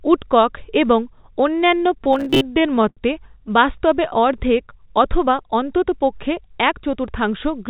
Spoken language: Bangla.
উডকক এবং অন্যান্য পণ্ডিতদের মতে, 'বাস্তবে অর্ধেক অথবা অন্ততপক্ষে এক চতুর্থাংশ